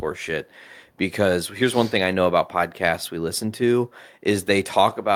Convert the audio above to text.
horseshit because here's one thing I know about podcasts we listen to is they talk about